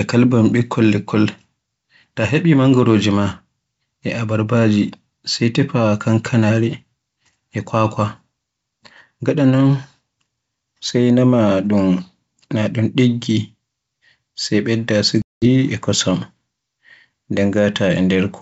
kalban ɓikkol lekkol. Ta heɓi mangoroje maa e abarbaaji, sai tefa kankanaare, e kwakwa, daga ɗon sai naama na ɗun ɗiggi sai ɓeyda sugari e kosam nden ngata e nder